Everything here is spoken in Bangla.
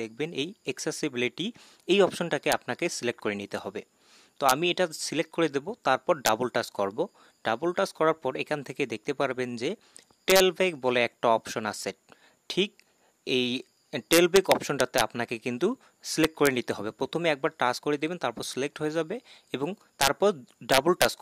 দেখবেন এই এক্সেসিবিলিটি এই অপশনটাকে আপনাকে সিলেক্ট করে নিতে হবে তো আমি এটা সিলেক্ট করে দেব তারপর ডাবল টাচ করব ডাবল টাচ করার পর এখান থেকে দেখতে পারবেন যে টেলব্যাক বলে একটা অপশন আছে ঠিক এই টেলব্যাক অপশনটাতে আপনাকে কিন্তু সিলেক্ট করে নিতে হবে প্রথমে একবার টাচ করে দেবেন তারপর সিলেক্ট হয়ে যাবে এবং তারপর ডাবল টাচ